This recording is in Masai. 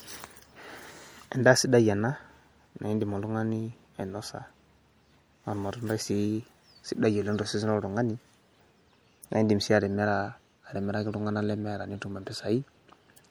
Endaa sidai ena niindim oltung'ani ainosa, ormatundai sii sidai oleng' tosesen loltung'ani, naa aindim sii atimiraki iltung'ana lemeeta nitum impisai,